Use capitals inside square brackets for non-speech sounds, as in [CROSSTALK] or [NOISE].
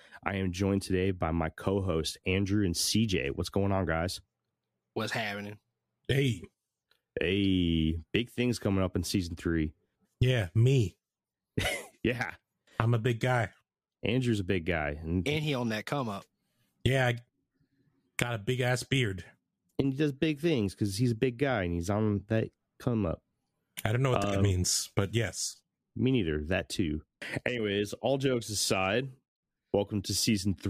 I am joined today by my co host, Andrew and CJ. What's going on, guys? What's happening? Hey. Hey. Big things coming up in season three. Yeah, me. [LAUGHS] yeah. I'm a big guy. Andrew's a big guy. And, and he on that come up. Yeah, I got a big ass beard. And he does big things because he's a big guy and he's on that come up. I don't know what that um, means, but yes. Me neither. That too. Anyways, all jokes aside, welcome to season